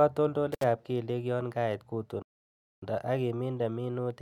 katoltolikab keliek yon kait kutundo ak iminde minutik